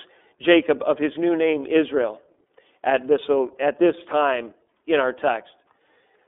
Jacob of his new name, Israel, at this, at this time in our text.